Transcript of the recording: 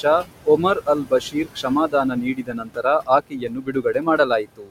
Omar al Bashir ಕ್ಷಮಾದಾನ ನೀಡಿದ ನಂತರ ಆಕೆಯನ್ನು ಬಿಡುಗಡೆ ಮಾಡಲಾಯಿತು.